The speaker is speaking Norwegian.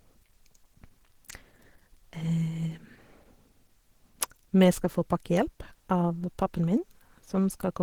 Vi skal få pakkehjelp av pappaen min, som skal